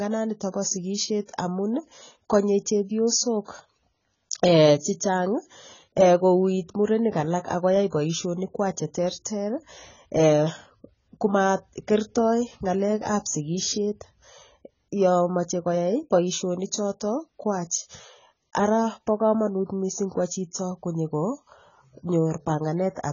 pangananito bo sikishet amun konyei chepyosok chechang' kouit murenik alak akoyai boishonikwach cheterter komakertoi ng'alekab sikishet yo mochei koyai boishonichoto kwach ara bo kamanut mising' kwo chito konyikonyor panganet ab